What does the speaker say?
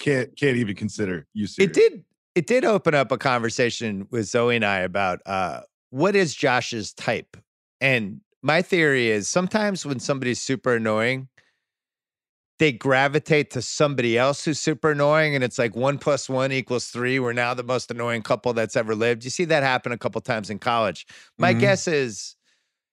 can't can't even consider you. Serious. It did it did open up a conversation with Zoe and I about uh, what is Josh's type. And my theory is sometimes when somebody's super annoying, they gravitate to somebody else who's super annoying and it's like one plus one equals three we're now the most annoying couple that's ever lived you see that happen a couple times in college my mm-hmm. guess is